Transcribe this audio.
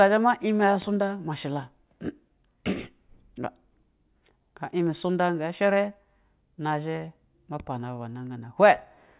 nga zhe mɛ ya sunta masula, suhda nga shiri, nazha ma pana bu ba ngana hwɛ,